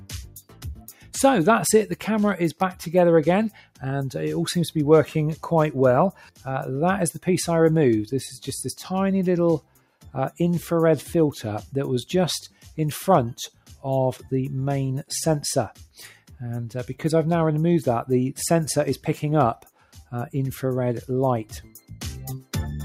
So that's it, the camera is back together again and it all seems to be working quite well. Uh, that is the piece I removed. This is just this tiny little uh, infrared filter that was just in front of the main sensor. And uh, because I've now removed that, the sensor is picking up uh, infrared light.